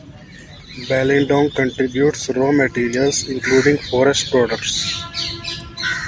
Balindong contributes raw materials including forest products.